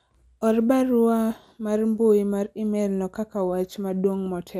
or barua mar mbui mar email no kaka wach maduong' motelo